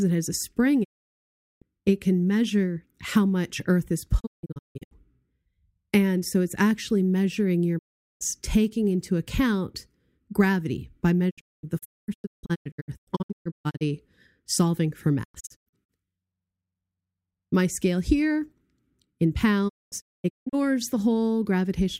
it has a spring it can measure how much Earth is pulling on you. And so it's actually measuring your taking into account gravity by measuring the force of the planet Earth on your body, solving for mass. My scale here in pounds, ignores the whole gravitational